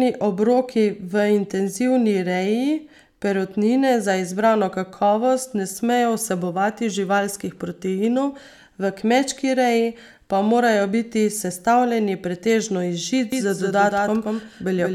obroki v intenzivni reji perutnine za izbrano kakovost ne smejo vsebovati živalskih proteinov, v kmečki reji pa morajo biti sestavljeni pretežno iz žit z dodatkom